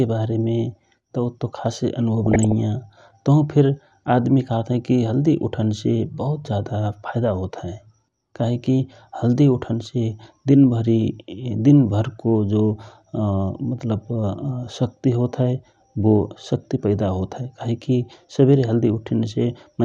बारेमे उते जानकारी त नइया तहु फिर बहुत से आदमी कहत हए कि हल्दि उठनसे दिन भरिको दिनभरको जो मतलब शक्ति होत हए । बो शक्ति पैदा होत हए । सुवेरे हल्दि उठने